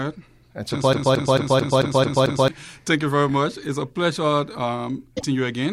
Wyatt. It's a pleasure. Thank you very much. It's a pleasure um, meeting you again